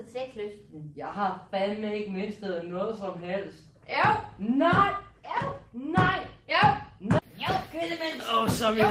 sexlysten. Jeg har fandme ikke mistet noget som helst. Jo. Nej! Åh, Og oh, som I